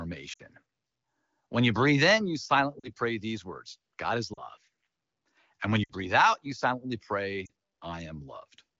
formation. When you breathe in, you silently pray these words God is love. And when you breathe out, you silently pray, I am loved.